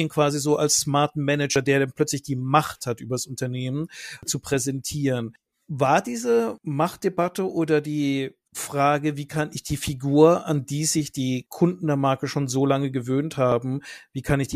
quasi so als smarten Manager, der dann plötzlich die Macht hat über das Unternehmen, zu präsentieren. War diese Machtdebatte oder die Frage, wie kann ich die Figur, an die sich die Kunden der Marke schon so lange gewöhnt haben, wie kann ich